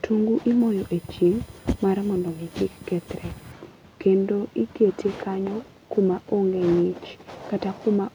Otungu imoyo e chieng' mar mondo mi ki kethre. Kendo ikete kanyo kuma onge ng'ich kata kuma